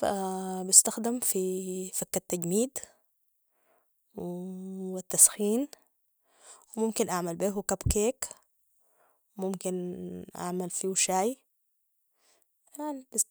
بيستخدم في فك التجميد والتسخين ممكن أن أعمل بيهو ممكن أن أعمل فيو شاي يعني